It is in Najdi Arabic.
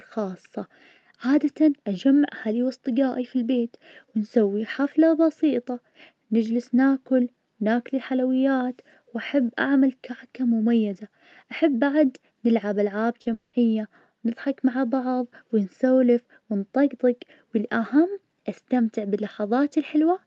من شخص لشخص, في ناس يؤمنون بها, لأنهم مروا بتجارب غريبة, أو سمعوا قصص تخوف, بينما البعض الآخر يصدجون, يمكن لأنهم يحتاجون دليل واضح,